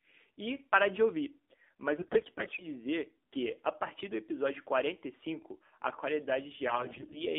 e para de ouvir. Mas eu tô aqui para te dizer que a partir do episódio 45, a qualidade de áudio e a